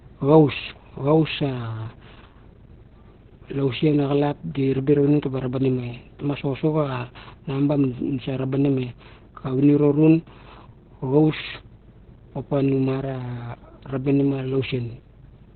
xaus xaus a lausen a xalap di rebene revinung ta ba ra ben ne me taxa mau se number nu se rebene me xavi nu ro run xaus opa nu ma ra rebene ma lausen